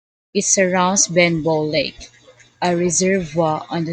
It surrounds Benbow Lake, a reservoir on the